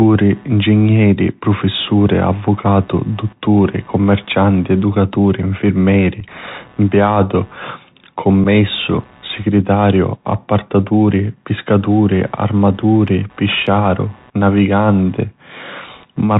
ncigneri, prifissuri, avvucatu, dutturi, commercianti, educaturi, nfirmeri, mpiatu, cummessu, sigritariu, appartaturi, piscaturi, armaturi, pisciaru, naviganti,